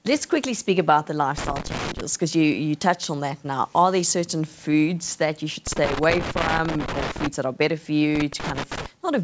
Let's quickly speak about the lifestyle changes because you, you touched on that now. Are there certain foods that you should stay away from or foods that are better for you to kind of not